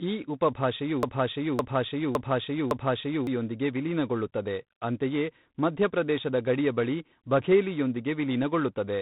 ಈ ಉಪಭಾಷೆಯು ಭೋಜ್ಪುರಿಯೊಂದಿಗೆ ವಿಲೀನಗೊಳ್ಳುತ್ತದೆ, ಅಂತೆಯೇ ಮಧ್ಯಪ್ರದೇಶದ ಗಡಿಯ ಬಳಿ ಬಘೇಲಿಯೊಂದಿಗೆ ವಿಲೀನಗೊಳ್ಳುತ್ತದೆ.